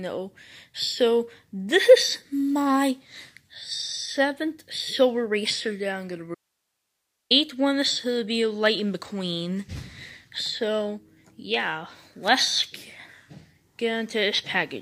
So this is my seventh Silver racer that I'm gonna review. eighth one is to be Light in Between. So yeah, let's get into this packaging.